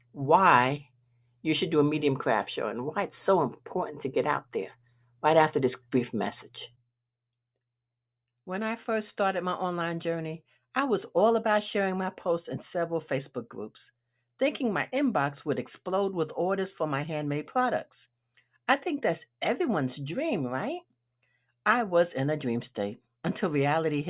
why you should do a medium craft show and why it's so important to get out there right after this brief message. When I first started my online journey, I was all about sharing my posts in several Facebook groups, thinking my inbox would explode with orders for my handmade products. I think that's everyone's dream, right? I was in a dream state until reality